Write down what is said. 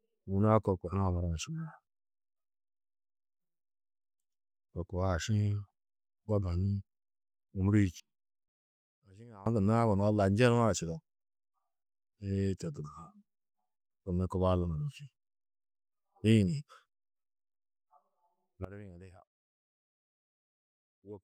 yunu o kor kohurã muro ašinaar. Yo koo aši-ĩ mbo mannu ômuri-ĩ su čî. Aši-ĩ aũ gunna gunú alla njeno ašido. kubo alla-ã du čî.